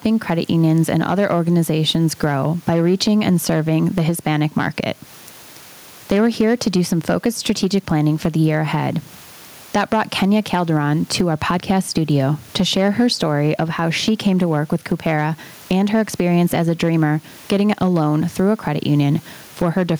credit unions and other organizations grow by reaching and serving the Hispanic market. They were here to do some focused strategic planning for the year ahead. That brought Kenya Calderon to our podcast studio to share her story of how she came to work with Coopera and her experience as a dreamer getting a loan through a credit union for her